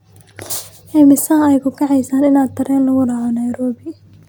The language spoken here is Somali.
Immisa ayay ku kacaysaa in tareen loogu raaco Nairobi?